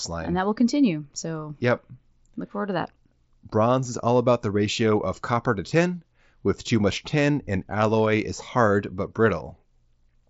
line. And that will continue. So, yep. Look forward to that. Bronze is all about the ratio of copper to tin. With too much tin, an alloy is hard but brittle.